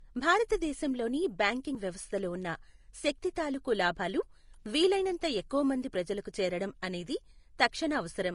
భారతదేశం లోని బ్యాంకింగ్ వ్యవస్థలో ఉన్న శక్తి తాలూకు లాభాలు వీలైనంత ఎక్కువ మంది ప్రజలకు చేరడం అనేది తక్షణ అవసరం